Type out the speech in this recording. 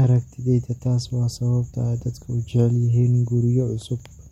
Aragtideyda, taasi waa sababta ay dadku u jecel yihiin guryo cusub.